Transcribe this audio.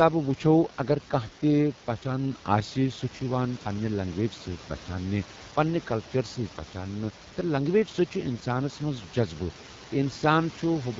وُچھو اگر کانٛہہ تہِ پہچانُن آسہِ سُہ چھِ یِوان پَنٛنہِ لینٛگویج سۭتۍ پہچاونہٕ پنٛنہِ کَلچَر سۭتۍ پہچاونہٕ تہٕ لینٛگویج سۭتی چھِ اِنسانَس منٛز جذبہٕ اَنسان چھِ وحُب